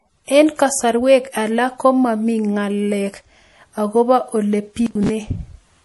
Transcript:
Eng' kasarwek alak ko mami ng'alek akopo ole pitunee